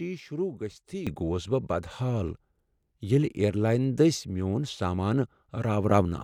شروع گژھۍ تھٕے گوس بہ بدحال ییٚلہ ایر لاین دٔسۍ میون سامانہ راوراونہٕ